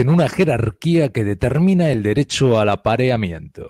una jerarquía que determina el derecho al apareamiento.